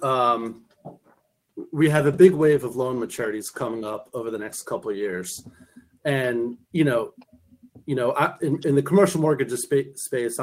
Um, we have a big wave of loan maturities coming up over the next couple years, and you know, you know, I, in, in, the commercial mortgage spa- space,